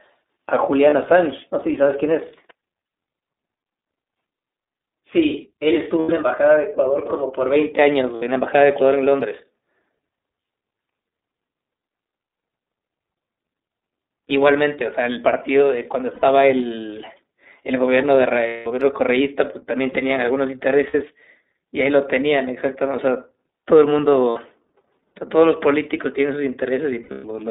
a Julián Assange, no sé si sabes quién es. Sí, él estuvo la embajada de Ecuador como por 20 años, en la embajada de Ecuador en Londres. Igualmente, o sea, el partido, eh, cuando estaba el, el gobierno de, Ra- gobierno correísta, pues también tenían algunos intereses y ahí lo tenían, exactamente. O sea, todo el mundo, o sea, todos los políticos tienen sus intereses y pues lo, lo